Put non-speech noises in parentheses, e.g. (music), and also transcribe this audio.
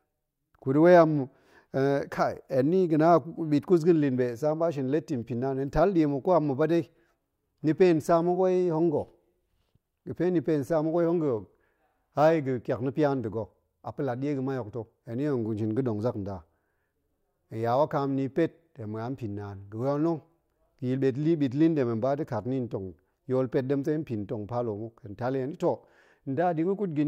(hesitation) ga̱ na, ɓit ƙus ga̱n lin ɓe sa nba shin leti npin naan, hen tal ɗie muk ko ama̱ ba dai, ni pen sa muk wai hoon ga̱. ga̱ fe ni peen sa muk wai hoon ga̱, (hesitation) ƙiak na̱ pia nda̱ ga̱, a pa̱ lat nie ga̱mai hok ta̱, heni hen shin ga̱ ɗong zak nda, hen ya wakam ni i pet, hen ma̱an npin naan. ga̱ ba na̱, ɓit lin ɗem hen ba da̱ kat ni ntong, yool pet ɗemtai npin, ntong palo muk, hen tal i heni to, nda, ɗin ga̱ kut ga̱